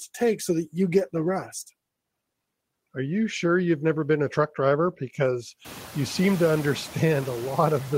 to take so that you get the rest are you sure you've never been a truck driver because you seem to understand a lot of the